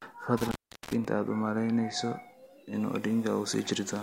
fadlan inta aad u malaynayso in Odinga uu sii jiri doono